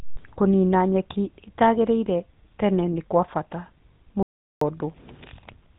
Kũniina nyeki itagĩrĩire tene nĩ kwa bata mũno tondũ